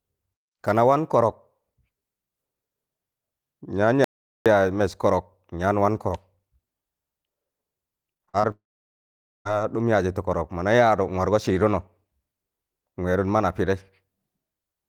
kana wan kọrọk nyaan yaaz mẹs kọrọk nyaan wan kọrọk har mọna ɗụm yaazi ti korok mona yaadu nwargọ sịịdụnọ nwẹẹdụn mana pidei